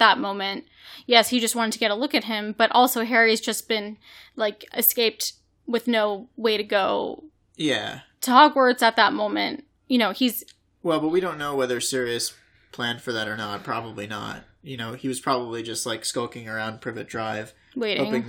that moment, yes, he just wanted to get a look at him, but also Harry's just been like escaped with no way to go. Yeah. To Hogwarts at that moment, you know, he's well, but we don't know whether Sirius planned for that or not. Probably not. You know, he was probably just like skulking around Privet Drive, Waiting. hoping